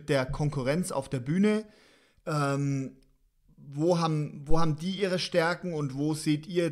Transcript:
der Konkurrenz auf der Bühne. Ähm, wo, haben, wo haben die ihre Stärken und wo seht ihr jetzt